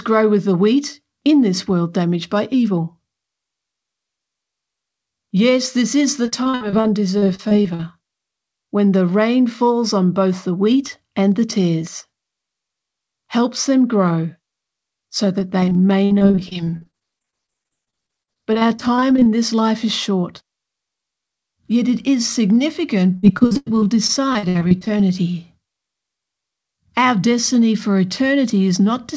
grow with the wheat in this world damaged by evil. Yes, this is the time of undeserved favour when the rain falls on both the wheat and the tares, helps them grow so that they may know him. But our time in this life is short. Yet it is significant because it will decide our eternity. Our destiny for eternity is not